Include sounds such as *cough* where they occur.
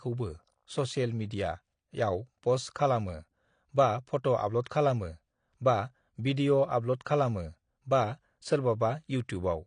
थांनायखौबो social media (social) आव first (post) खालामो बा फट' आपल'ड खालामो बा बिडिय' *video* आपल'ड (upload) खालामो बा सोरबाबा इउटियुबबाव (YouTube) (incoplete sentence)